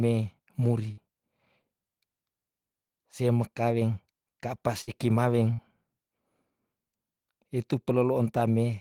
muri sia makaweng ka apa si kimaweng itu peloloontame